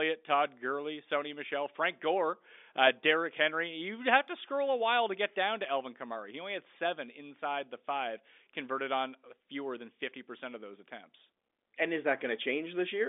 Elliott, Todd Gurley, Sony Michel, Frank Gore, uh, Derrick Henry. You'd have to scroll a while to get down to Alvin Kamara. He only had seven inside the five, converted on fewer than 50% of those attempts. And is that going to change this year?